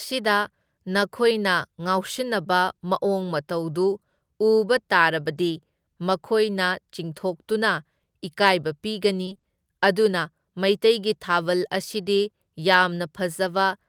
ꯑꯁꯤꯗ ꯅꯈꯣꯏꯅ ꯉꯥꯎꯁꯤꯟꯅꯕ ꯃꯑꯣꯡ ꯃꯇꯧꯗꯨ ꯎꯕ ꯇꯥꯔꯕꯗꯤ ꯃꯈꯣꯏꯅ ꯆꯤꯡꯊꯣꯛꯇꯨꯅ ꯏꯀꯥꯏꯕ ꯄꯤꯒꯅꯤ꯫ ꯑꯗꯨꯅ ꯃꯩꯇꯩꯒꯤ ꯊꯥꯕꯜ ꯑꯁꯤꯗꯤ ꯌꯥꯝꯅ ꯐꯖꯕ